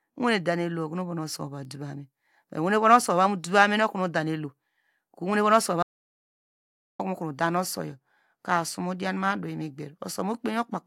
owane de ne elo okonu ovonu uso ova dou amin ovonu uso ovamu dou amin okonu odane elo okro wane vonu mukro dane usoyor, ka usomudian mu adu imiger, uso mu kpeyi okpakpa